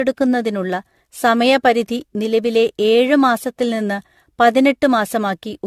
സ്ഥലംഏറ്റെടുക്കുന്നതിനുള്ള സമയ പരിധി നിലവിലെ ഏഴ് മാസത്തിൽ നിന്ന് പതിനെട്ട് മാസമാക്കി